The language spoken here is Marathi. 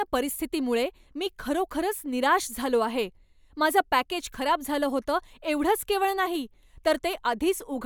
परिस्थितीमुळे मी खरोखरच निराश झालो आहे. माझं पॅकेज खराब झालं होतं एवढंच केवळ नाही, तर ते आधीच